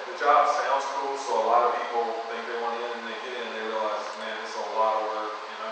The job sounds cool, so a lot of people think they want in, and they get in, and they realize, man, this is a lot of work, and